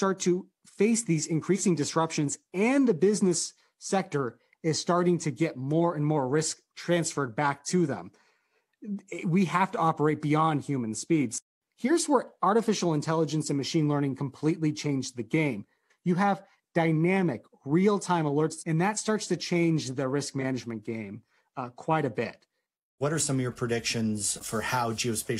start to face these increasing disruptions, and the business sector is starting to get more and more risk transferred back to them, we have to operate beyond human speeds. Here's where artificial intelligence and machine learning completely changed the game. You have dynamic, real time alerts, and that starts to change the risk management game uh, quite a bit. What are some of your predictions for how geospatial